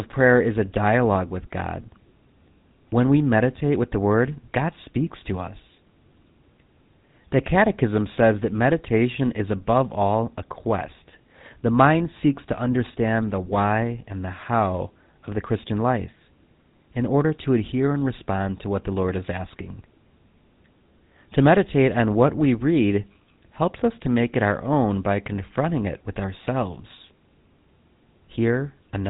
of prayer is a dialogue with God. When we meditate with the Word, God speaks to us. The Catechism says that meditation is above all a quest. The mind seeks to understand the why and the how of the Christian life in order to adhere and respond to what the Lord is asking. To meditate on what we read helps us to make it our own by confronting it with ourselves. Here, another